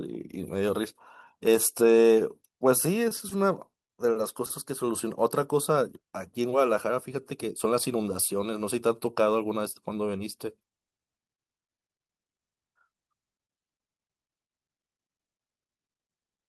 y, y me dio risa. Este, pues sí, esa es una de las cosas que soluciona. Otra cosa, aquí en Guadalajara, fíjate que son las inundaciones. No sé si te han tocado alguna vez cuando viniste.